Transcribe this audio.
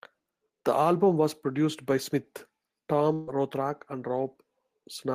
The album was produced by Smith, Tom Rothrock and Rob